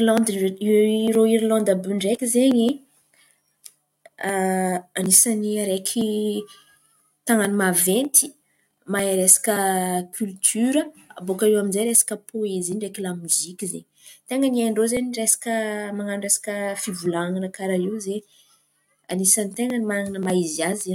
Irlandy, irô Irlandy àby iô ndraiky izen̈y anisan̈y araiky tanàn̈a maventy mahay resaka kolotora, abaka iô aminjay, resaka poezia, ndraiky lamoziky izen̈y. Ten̈a ny hain-drô ny resaka, resaka fivolanan̈a karàha iô zen̈y anisan̈y ten̈a ny manan̈a ny maha izy azy